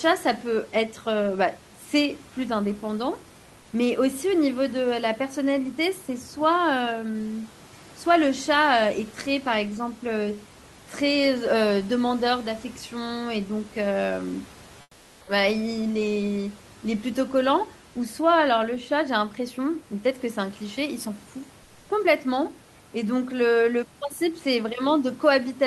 chat, ça peut être, euh, bah, c'est plus indépendant, mais aussi au niveau de la personnalité, c'est soit, euh, soit le chat euh, est très, par exemple, euh, très euh, demandeur d'affection et donc euh, bah, il est, il est plutôt collant. Ou soit, alors le chat, j'ai l'impression, peut-être que c'est un cliché, il s'en fout complètement. Et donc, le, le principe, c'est vraiment de cohabitation,